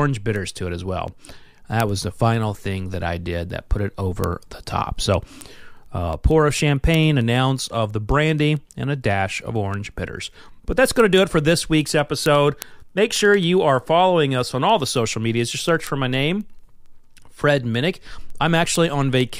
orange bitters to it as well. That was the final thing that I did that put it over the top. So, uh, pour of champagne, an ounce of the brandy, and a dash of orange bitters. But that's going to do it for this week's episode. Make sure you are following us on all the social medias. Just search for my name, Fred Minnick. I'm actually on